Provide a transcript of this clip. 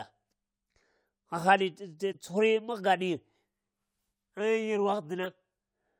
Hahaɗi cuhuri mahga ɗi ŋ yarwa ahdina.